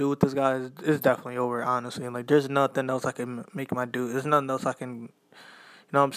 dude with this guy, it's, it's definitely over. Honestly, and like there's nothing else I can make my dude. There's nothing else I can, you know what I'm